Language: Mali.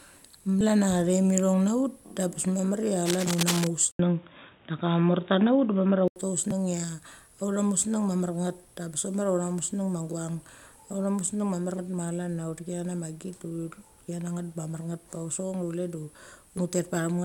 Mir klan a taem ithogn necha ut, debes mamar cha chlan cha unecha mauseng. Daka morta necha ut de mamar cha ut tu autseng ia autha museng ma mar nget abes mamar ia autha museng ma guchang. Autha museng mamar nget ma chlancha ut tiki necha ma glit de utit ki necha ma nget da mar nget pacha ut sachong de chule de ut tet pachem